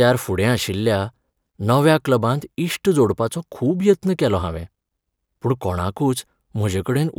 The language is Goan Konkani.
फुडें आशिल्ल्या नव्या क्लबांत इश्ट जोडपाचो खूब यत्न केलो हांवें, पूण कोणाकूच म्हजेकडेन